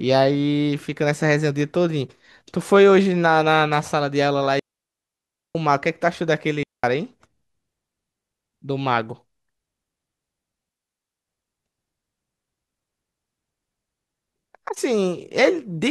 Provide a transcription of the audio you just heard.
E aí fica nessa resenha o dia todinho. Tu foi hoje na, na, na sala de aula lá o mago. O que é que tu achou daquele cara, hein? Do mago. Assim, ele diz